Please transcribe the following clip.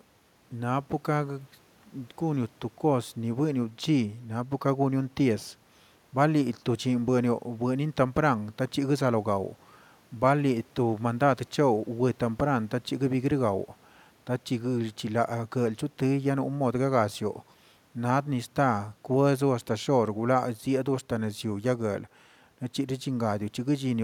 kono to guiwsniuchi toka gono ties balit to cin buen o buenin tempran chiszologaw balid mandad chaw tampra tachiguibigrigaw tachiguir chilaa kelchote yanomod gagallioꞌ nab nista bues hasta shor wla sio stadonesh yaguel echiricihnga chetiguichi